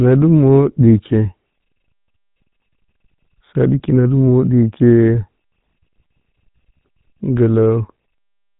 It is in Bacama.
Na dɨ mo ɗyeke sa ɗiki na dɨ mo ɗyeke gələ